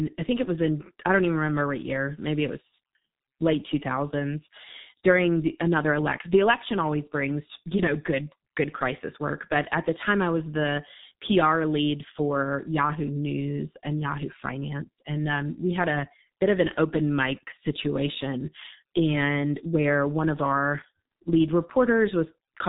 I think it was in, I don't even remember what year, maybe it was late 2000s during the, another election. The election always brings, you know, good good crisis work, but at the time I was the PR lead for Yahoo News and Yahoo Finance and um, we had a bit of an open mic situation and where one of our lead reporters was caught